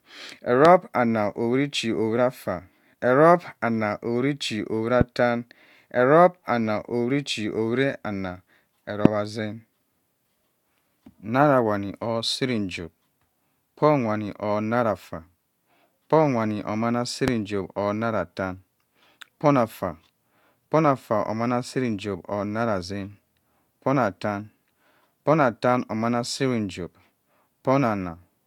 erop anna owit chi owit afa erop anna owit chi owit attan erop anna owit chi owit asin. po wani or naira afa po wani omanna ciri johb or naira attan po afa, po afa omanna ciri johb or naira nzann po attan omanna ciri johb, po anna